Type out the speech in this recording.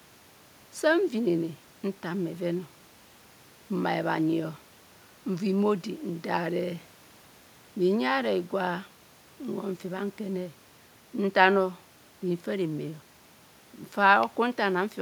nsa. Nvinene nthaan bheven, mbae. bhanyi nva imu odi ndare. bhinyaare higwa nhob. bhunfi bha nkene nthaan. bhinfaa reme faa bhokubho. nta na fi